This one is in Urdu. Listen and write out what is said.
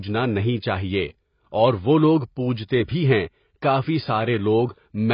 پوجنا نہیں چاہیے اور وہ لوگ پوجتے بھی ہیں کافی سارے لوگ